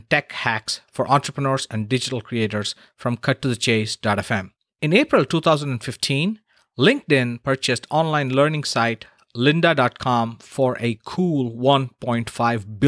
and tech hacks for entrepreneurs and digital creators from cuttothechase.fm. In April 2015, LinkedIn purchased online learning site lynda.com for a cool $1.5